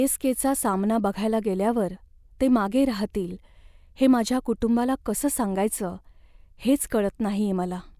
सी.एस.के.चा सामना बघायला गेल्यावर ते मागे राहतील, हे माझ्या कुटुंबाला कसं सांगायचं हेच कळत नाहीये मला.